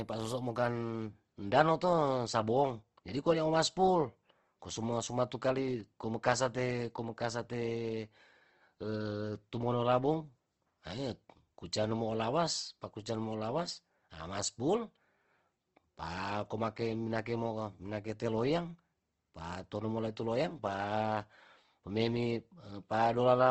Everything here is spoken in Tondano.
pasoso mokan ndano to sabong jadi ko dia mo ba spul kosumo sumotukali komekasate komekasa te tumonolabung aee kucano mo olawas pakucan mo olawas haa maaspul pakomake minake mo minake te loyang patonomo itu loyang pa pememi padolalam